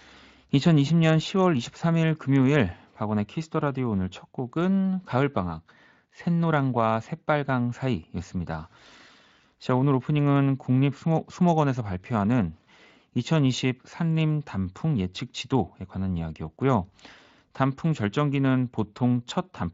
2020년 10월 23일 금요일 박원의 키스터 라디오 오늘 첫 곡은 가을방학 샛노랑과 새빨강 사이였습니다. 자, 오늘 오프닝은 국립수목원에서 발표하는 2020 산림 단풍 예측 지도에 관한 이야기였고요. 단풍 절정기는 보통 첫